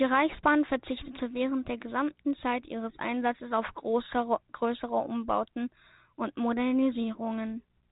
Reichsbahn verzichtete während der gesamten Zeit ihres Einsatzes auf größere Umbauten und Modernisierungen.